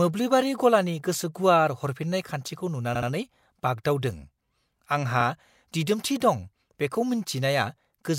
मोब्लिबारि गलानि गोसो गुवार हरफिन्नाय खान्थिखौ नुनानै बागदावदों; आंहा दिदोमथि दं बेखौ मिन्थिनाया